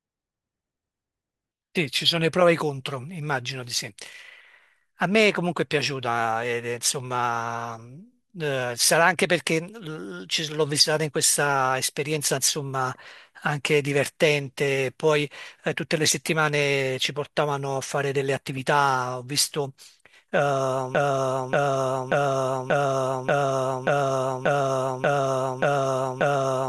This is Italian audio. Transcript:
Sì, ci sono i pro e i contro, immagino di sì. A me comunque è piaciuta, ed è, insomma, eh, sarà anche perché l- ci- l'ho visitata in questa esperienza, insomma, anche divertente. Poi eh, tutte le settimane ci portavano a fare delle attività. Ho visto, eh, il